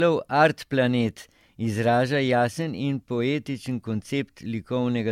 Art planet izraža jasen in poetičen koncept likovnega